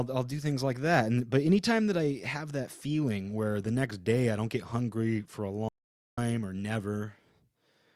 I'll, I'll do things like that. And, but anytime that I have that feeling where the next day I don't get hungry for a long time or never,